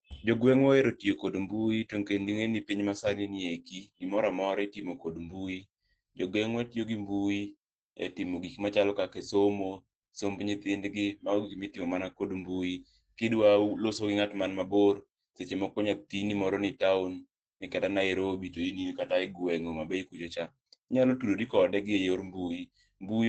Jogwengwa ohero tiyo kod mbui tokendo ingeni pinywa ma sani nieki, gimoro amora itimo gi mbui. Jogwengwa tiyo gi mbui e timo gik machalo kaka somo, somb nyithindgi mago gikma itimo mana kod mbui. Kidwa loso gi ngat mani mabor, seche moko nyathini ni town ni kaka Nairobi to in ine gweng Homabay kucho cha, inya tudore kode kokalo mbui. Mbui